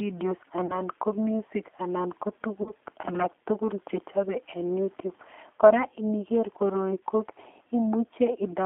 videos anan ko music anan ko tuguk alak tugul che cham kochape eng' YouTube, koraa iniger koroi ko i'muche